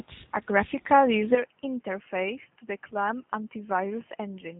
a graphical user interface to the Clam AntiVirus engine.